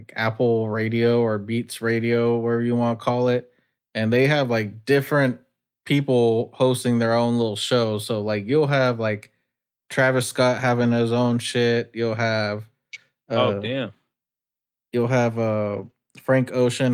like Apple Radio or Beats Radio, wherever you want to call it, and they have like different people hosting their own little shows. So like you'll have like Travis Scott having his own shit. You'll have oh, uh, oh damn, you'll have uh, Frank Ocean